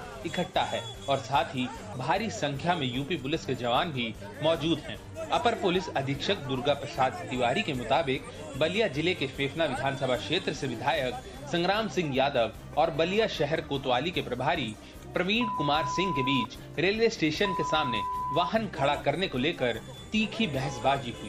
इकट्ठा है और साथ ही भारी संख्या में यूपी पुलिस के जवान भी मौजूद हैं। अपर पुलिस अधीक्षक दुर्गा प्रसाद तिवारी के मुताबिक बलिया जिले के फेफना विधानसभा क्षेत्र से विधायक संग्राम सिंह यादव और बलिया शहर कोतवाली के प्रभारी प्रवीण कुमार सिंह के बीच रेलवे स्टेशन के सामने वाहन खड़ा करने को लेकर तीखी बहसबाजी